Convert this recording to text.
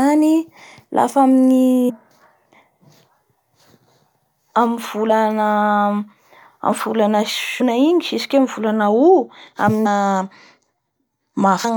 zany laf amin'ny volana -amin'ny volany Jona igny jusque amin'ny volana Aout amin'igny mafana